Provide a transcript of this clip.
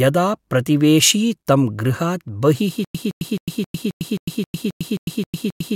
यदा प्रतिवेशी तं गृहात् बहिः